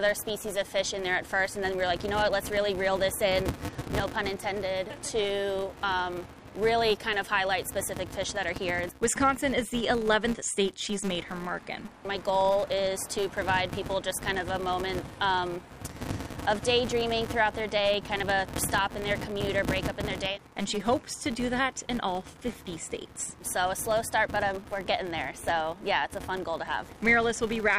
other species of fish in there at first, and then we were like, you know what, let's really reel this in, no pun intended, to um, really kind of highlight specific fish that are here. Wisconsin is the 11th state she's made her mark in. My goal is to provide people just kind of a moment um, of daydreaming throughout their day, kind of a stop in their commute or break up in their day. And she hopes to do that in all 50 states. So a slow start, but um, we're getting there. So yeah, it's a fun goal to have. Mirrorless will be